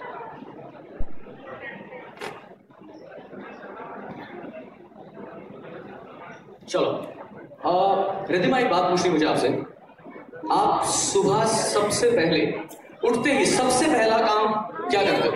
चलो रिधिमा एक बात पूछनी मुझे आपसे आप सुबह सबसे पहले उठते ही सबसे पहला काम क्या करते हो